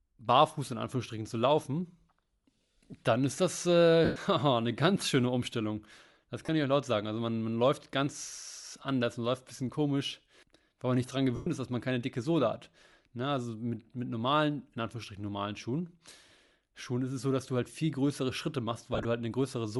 barfuß in Anführungsstrichen zu laufen, dann ist das äh, oh, eine ganz schöne Umstellung. Das kann ich euch laut sagen. Also man, man läuft ganz anders, man läuft ein bisschen komisch, weil man nicht daran gewöhnt ist, dass man keine dicke Sohle hat. Na, also mit, mit normalen, in Anführungsstrichen normalen Schuhen. Schuhen ist es so, dass du halt viel größere Schritte machst, weil du halt eine größere